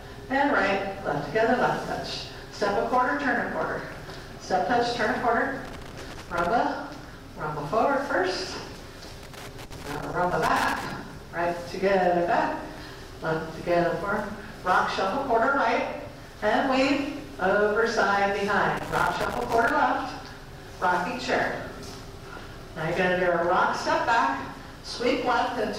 and right, left together, left touch. Step a quarter, turn a quarter. Step touch, turn quarter, rumba, rumba forward first, now rumba back, right together back, left together forward, rock shuffle quarter right, and weave over side behind, rock shuffle quarter left, rocking chair. Now you're going to do a rock step back, sweep left into